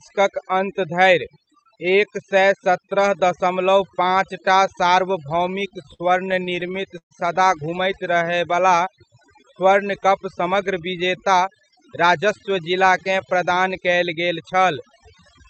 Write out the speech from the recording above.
दशकक अन्त धरि एक सए सत्रह दशमलव पाँचटा सार्वभौमिक स्वर्ण निर्मित सदा घूमैत रहयवला स्वर्ण कप समग्र विजेता राजस्व जिलाकेँ प्रदान कयल गेल छल।